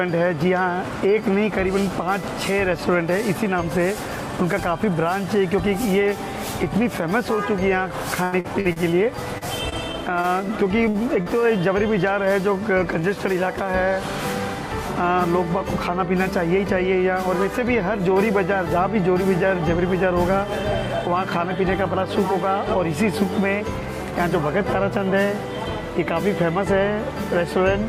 है जी हाँ एक नहीं करीबन पाँच छः रेस्टोरेंट है इसी नाम से उनका काफ़ी ब्रांच है क्योंकि ये इतनी फेमस हो चुकी है यहाँ खाने पीने के लिए आ, क्योंकि एक तो जबरी बाजार है जो कंजेस्टेड इलाका है आ, लोग को खाना पीना चाहिए ही चाहिए यहाँ और वैसे भी हर जोरी बाज़ार जहाँ भी जोरी बाज़ार जबरी बाज़ार होगा वहाँ खाने पीने का बड़ा सुख होगा और इसी सुख में यहाँ जो भगत ताराचंद है ये काफ़ी फेमस है रेस्टोरेंट